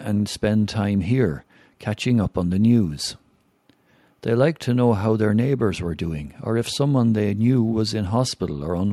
and spend time here, catching up on the news. They liked to know how their neighbours were doing, or if someone they knew was in hospital or